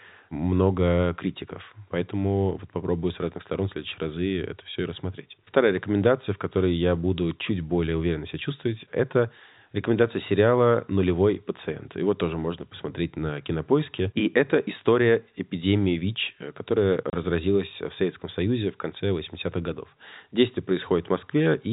много критиков. Поэтому вот попробую с разных сторон в следующие разы это все и рассмотреть. Вторая рекомендация, в которой я буду чуть более уверенно себя чувствовать, это Рекомендация сериала «Нулевой пациент». Его тоже можно посмотреть на Кинопоиске. И это история эпидемии ВИЧ, э, которая разразилась в Советском Союзе в конце 80-х годов. Действие происходит в Москве и